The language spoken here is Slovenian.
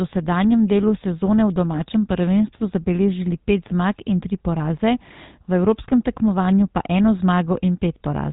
dosedanjem delu sezone v domačem prvenstvu zabeležili pet zmag in tri poraze, v evropskem tekmovanju pa eno zmago in pet porazov.